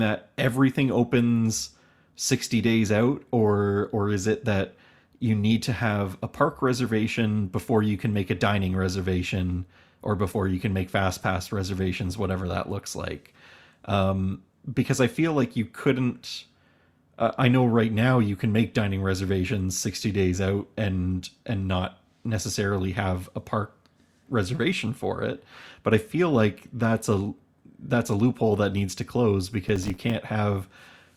that everything opens 60 days out or or is it that you need to have a park reservation before you can make a dining reservation or before you can make fast pass reservations whatever that looks like um, because I feel like you couldn't. Uh, I know right now you can make dining reservations 60 days out and and not necessarily have a park reservation for it, but I feel like that's a that's a loophole that needs to close because you can't have